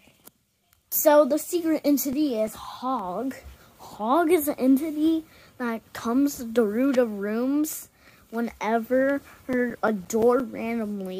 So the secret entity is Hog. Hog is an entity that comes to the root of rooms whenever a door randomly